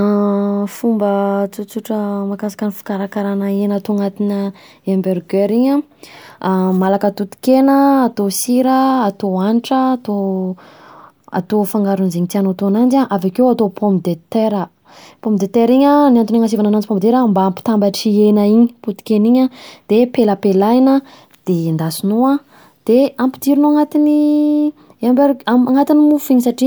Fomba tsotsotra mahakasika fikarakarana hena ato anatina hamburger iny an malaka totokena atao sira, atao hanitra, atao, atao fangarony zegny tianao atao ananjy an avekeo atao pomme de terra, pomme de terre iny an ny antony agnasiavanao ananjy pomme de terra mba hampitambata i hena iny, potokena iny an, de pelapelahina de endasinao de ampidiranao anatin'ny humber- anatin'ny mofo iny satria